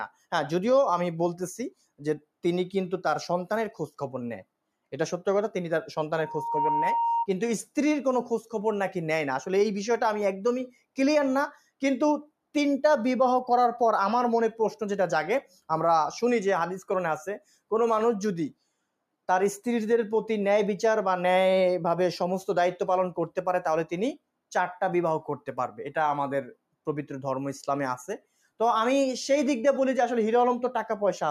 না হ্যাঁ যদিও আমি বলতেছি যে তিনি কিন্তু তার সন্তানের খোঁজখবর নেয় এটা সত্য কথা তিনি তার সন্তানের খোঁজখবর নেয় কিন্তু স্ত্রীর কোনো খোঁজখবর নাকি নেয় না আসলে এই বিষয়টা আমি একদমই ক্লিয়ার না কিন্তু তিনটা বিবাহ করার পর আমার মনে প্রশ্ন যেটা জাগে আমরা শুনি যে হাদিস করণে আছে কোনো মানুষ যদি তার স্ত্রীদের প্রতি ন্যায় বিচার বা ন্যায়ভাবে সমস্ত দায়িত্ব পালন করতে পারে তাহলে তিনি চারটা বিবাহ করতে পারবে এটা আমাদের পবিত্র ধর্ম ইসলামে আছে তো আমি সেই দিক দিয়ে বলি যে আসলে হিরো আলম তো টাকা পয়সা